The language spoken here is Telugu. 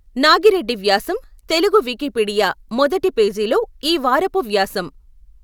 నాగిరెడ్డి వ్యాసం తెలుగు వికీపీడియా మొదటి పేజీలో ఈ వారపు వ్యాసం.